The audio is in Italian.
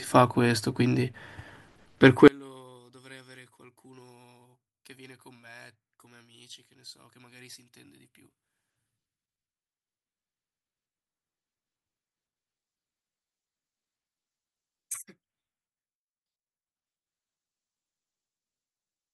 fa questo? Quindi... Per quello dovrei avere qualcuno che viene con me, come amici, che ne so, che magari si intende di più.